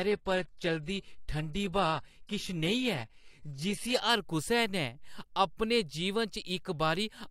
पर चलदी ठंडी ब्हा किश नेही ऐ जिस्सी हर कुसै ने अपने जीवन च इक बारी